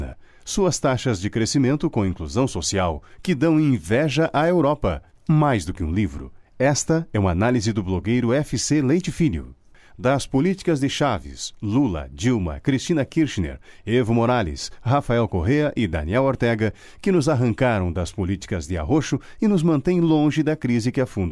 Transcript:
suas taxas de crescimento com inclusão social, que dão inveja à Europa. Mais do que um livro, esta é uma análise do blogueiro FC Leite Filho. Das políticas de Chaves, Lula, Dilma, Cristina Kirchner, Evo Morales, Rafael Correa e Daniel Ortega, que nos arrancaram das políticas de arroxo e nos mantêm longe da crise que afunda